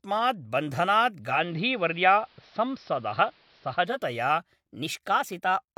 अस्मात् बन्धनात् गान्धीवर्या संसदः सहजतया निष्कासिता